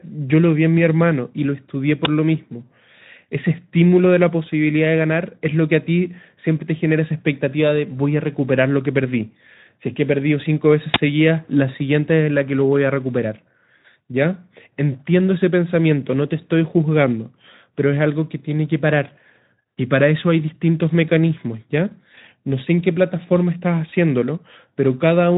Yo lo vi en mi hermano y lo estudié por lo mismo. Ese estímulo de la posibilidad de ganar es lo que a ti siempre te genera esa expectativa de voy a recuperar lo que perdí. Si es que he perdido cinco veces seguidas, la siguiente es la que lo voy a recuperar. ¿Ya? Entiendo ese pensamiento, no te estoy juzgando, pero es algo que tiene que parar. Y para eso hay distintos mecanismos, ¿ya? No sé en qué plataforma estás haciéndolo, pero cada